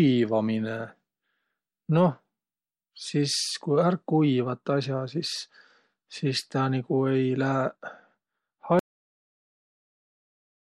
Kuivaminõ? Noh, sis ku ärq kuivat as'a, sis, sis tä nigu ei lääq